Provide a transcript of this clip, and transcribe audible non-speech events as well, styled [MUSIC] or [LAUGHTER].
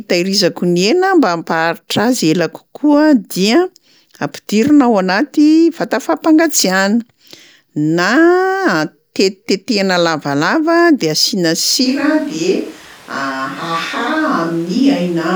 hitahirizako ny hena mba hampaharitra azy ela kokoa dia ampidirina ao anaty vata fampangatsiahana, na a- tetitetehana lavalava de asiana sira de [HESITATION] ahaha amin'ny hain'andro.